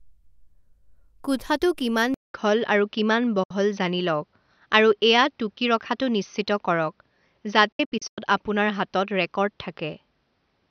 কোঠাটো কিমান দীঘল আৰু কিমান বহল জানি লওঁক আৰু এয়া টুকি ৰখাটো নিশ্চিত কৰক যাতে পিছত আপোনাৰ হাতত ৰেকৰ্ড থাকে।